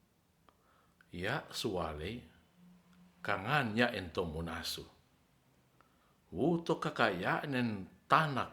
tuangya suale kangan ya ento monasu wuto kaka ya'nen tanakko